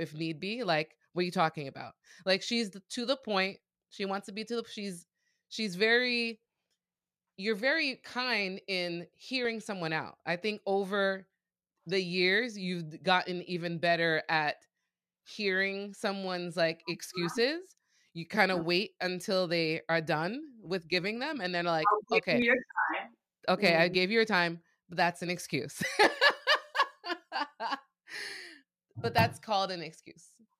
if need be. Like, what are you talking about? Like she's to the point. She wants to be to the. She's she's very. You're very kind in hearing someone out. I think over the years you've gotten even better at hearing someone's like oh, excuses you kind of mm-hmm. wait until they are done with giving them and then like okay okay mm-hmm. i gave you your time but that's an excuse but that's called an excuse